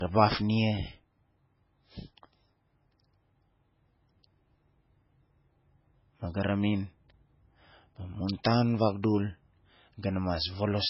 rabaf nia ma ga raman amun tan vagdul ga na mas valos